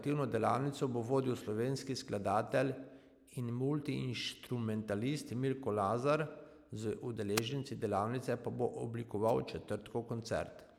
kreativno delavnico bo vodil slovenski skladatelj in multiinštrumentalist Milko Lazar, z udeleženci delavnice pa bo oblikoval četrtkov koncert.